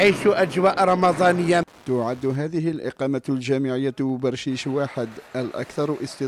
يعيشوا اجواء رمضانيه تعد هذه الإقامة الجامعية برشيش واحد الأكثر